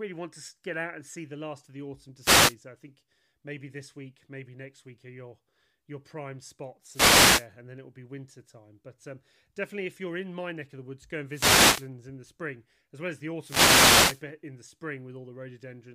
really want to get out and see the last of the autumn displays, I think maybe this week, maybe next week are your your prime spots, and then yeah, and then it will be winter time. But um, definitely, if you're in my neck of the woods, go and visit Lukesland in the spring, as well as the autumn colour. I bet in the spring with all the rhododendrons,